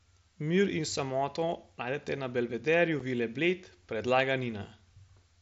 Mir in samoto najdete na Belvederju Vile Bled, predlaga Nina.